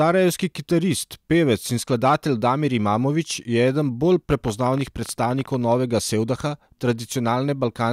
Sarajevski kitarist, pevec in skladatelj Damir Imamović je eden bolj prepoznavnih predstavnikov novega sevdaha, tradicionalne balkanske